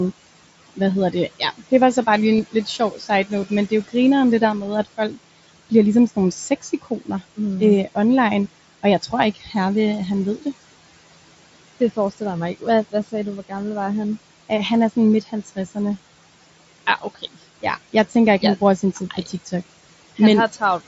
hvad hedder det? Ja, det var så bare lige en lidt sjov side note, men det er jo grineren det der med, at folk bliver ligesom sådan nogle sexikoner mm. øh, online, og jeg tror ikke, Herve, han ved det. Det forestiller jeg mig ikke. Hvad, hvad sagde du, hvor gammel var han? Æh, han er sådan midt 50'erne. Ja, okay. Ja, jeg tænker ikke, ja. han bruger sin tid Ej. på TikTok. Han men, har travlt